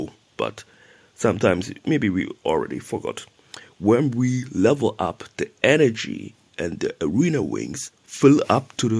but sometimes maybe we already forgot. When we level up the energy and the arena wings fill up to